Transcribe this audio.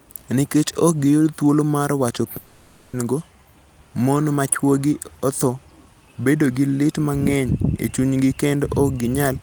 Nikech ok giyud thuolo mar wacho - go, mon ma chwogi otho bedo gi lit mang'eny e chunygi kendo ok ginyal